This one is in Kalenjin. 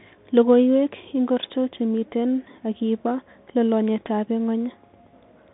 Logoiwek ingircgi chemiten akibo lolonyetab engony